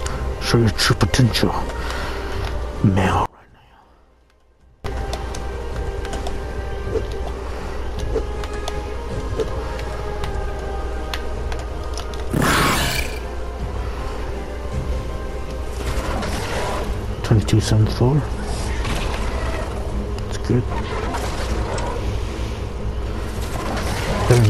Show your true potential, male, right now. Twenty-two seven four. That's good. They're